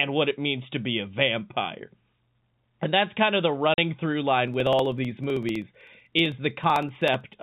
and what it means to be a vampire. And that's kind of the running through line with all of these movies is the concept